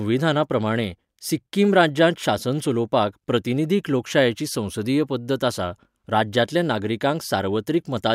संविधाना प्रमाणें, सिक्किम राज्यांत शासन चलोवपाक प्रतिनिधीक लोकशायेची संसदीय पद्दत आसा, राज्यांतल्या नागरीकांक सार्वत्रिक